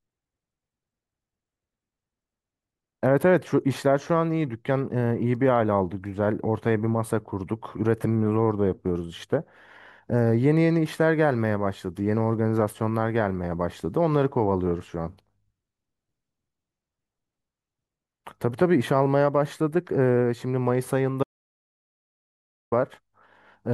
evet evet şu işler şu an iyi dükkan e, iyi bir hale aldı güzel ortaya bir masa kurduk. Üretimimizi orada yapıyoruz işte. Ee, yeni yeni işler gelmeye başladı yeni organizasyonlar gelmeye başladı onları kovalıyoruz şu an. Tabii tabii iş almaya başladık. Ee, şimdi Mayıs ayında var.